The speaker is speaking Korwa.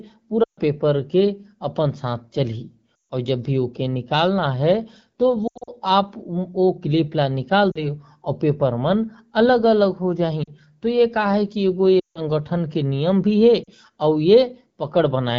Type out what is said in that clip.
लेकर चलेल। जैसने क्लिप ल निकाल दिहा पेपर मन अलग अलग हो जाहि।